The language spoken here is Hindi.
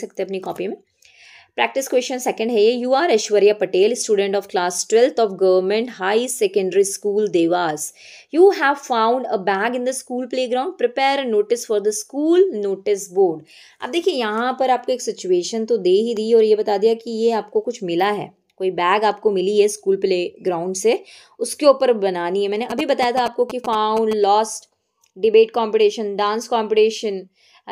सकते हैं अपनी कॉपी में प्रैक्टिस क्वेश्चन सेकंड है ये you are Aishwarya Patel student of class twelfth of government high secondary school Dewas you have found a bag in the school playground prepare notice for the school notice board अब देखिए यहाँ पर आपको एक सिचुएशन तो दे ही दी और ये बता दिया कि ये आपको कुछ मिला है कोई बैग आपको मिली है स्कूल प्ले ग्राउंड से उसके ऊपर बनानी है मैंने अभी बताया था आपको कि found lost debate competition dance competition है